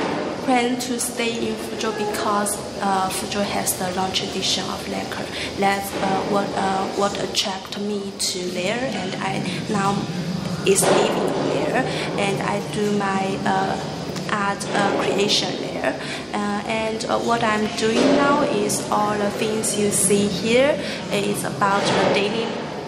plan to stay in Fuzhou because uh, Fuzhou has the long tradition of lacquer. That's uh, what uh, what attracted me to there, and I now is living there, and I do my uh, art uh, creation there. Uh, and what I'm doing now is all the things you see here. It's about the daily